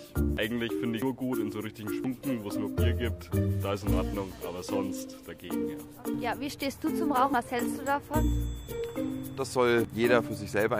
eigentlich finde ich nur gut in so richtigen Spelunken, wo es nur Bier gibt. Da ist in Ordnung, aber sonst dagegen, ja. Ja, wie stehst du zum Rauchen? Was hältst du davon? Das soll jeder für sich selber